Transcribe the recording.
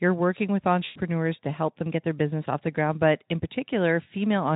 you're working with entrepreneurs to help them get their business off the ground, but in particular, female